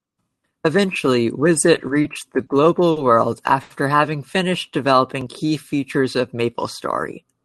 Eventually, Wizet reached the global world after having finished developing key features of MapleStory.